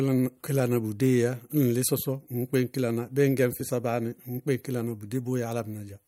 kɩlaná, bʋ dée yá, ñŋlɩ sɔsɔ, ŋñ kpɩ ŋ kɩlaná, bɩɩ ŋñ gɛ ñ fɩsá báánɩ, ŋñ kpɩ ŋ kɩlaná. Bʋdé bʋ yɛ álámɩná dzá.